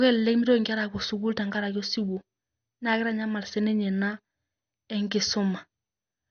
kelelek mitoki nkera apuo sukuul tenkaraki osiwuo. Na kitanyamal sininye ina enkisuma.